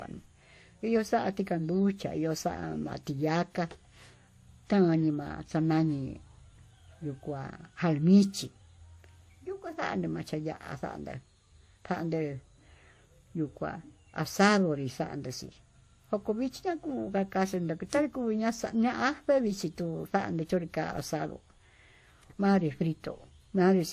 chahuana yuxati kanducha'í yo'o xama'a tiyaka'a ka'a anima'a xa'a nani yuu kuá yanichí, yukuxani kuachayaxa kande kande yuu kuá axado hichande xii ndoko vichi nakuu nakaxii nakuchakuña xaña'a vichituu xandii tuu ka'a axa manri frito manri